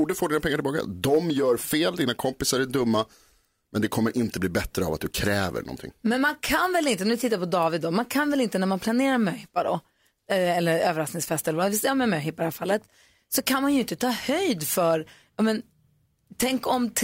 få dina pengar tillbaka. De gör fel, dina kompisar är dumma. Men det kommer inte bli bättre av att du kräver någonting. Men man kan väl inte, nu tittar jag på David då, man kan väl inte när man planerar möhippa då, eh, eller överraskningsfest eller vad, ja men möhippa i det här fallet, så kan man ju inte ta höjd för, ja men tänk om